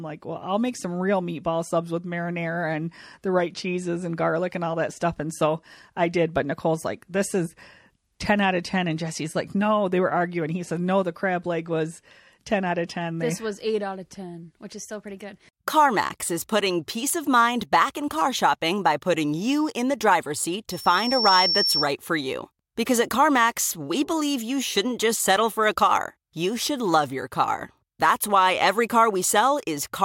like, well, I'll make some real meatball subs with marinara and the right cheeses and garlic and all that stuff. And so I did. But Nicole's like, this is 10 out of 10. And Jesse's like, no, they were arguing. He said, no, the crab leg was 10 out of 10. They- this was 8 out of 10, which is still pretty good. CarMax is putting peace of mind back in car shopping by putting you in the driver's seat to find a ride that's right for you. Because at CarMax, we believe you shouldn't just settle for a car you should love your car. That's why every car we sell is